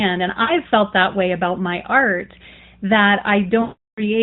And I've felt that way about my art that I don't create